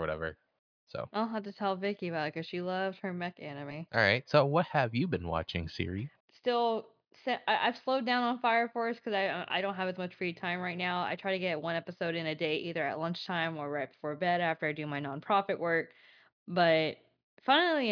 whatever. So I'll have to tell Vicky about it because she loved her mech anime. All right. So what have you been watching, Siri? Still, I've slowed down on Fire Force because I I don't have as much free time right now. I try to get one episode in a day, either at lunchtime or right before bed after I do my nonprofit work. But funnily